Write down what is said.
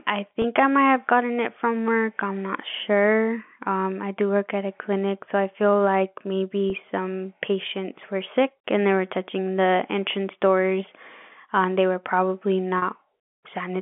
I think I might have gotten it from work. I'm not sure. Um, I do work at a clinic, so I feel like maybe some patients were sick and they were touching the entrance doors. Um, they were probably not